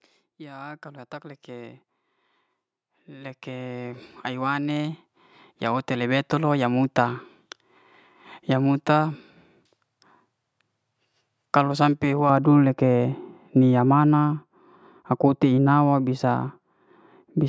Ya haka la tak leke, leke ai wane ya wote le we tolo ya mu'ta. ya mu'ta kalau sampe wa dul leke nia man'na aku ti'ina wa bisa.